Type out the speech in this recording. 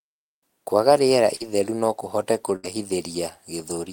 Kwaga rĩera itheru nokuhote kurehithirĩa gĩthũri